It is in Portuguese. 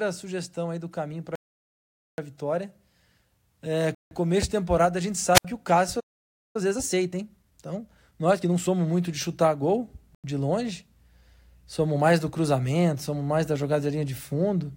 sugestão aí do caminho para a vitória. É, começo de temporada a gente sabe que o Cássio às vezes aceita, hein? Então, nós que não somos muito de chutar gol de longe, somos mais do cruzamento, somos mais da jogada de linha de fundo.